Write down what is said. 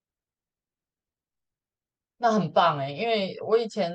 那很棒哎，因为我以前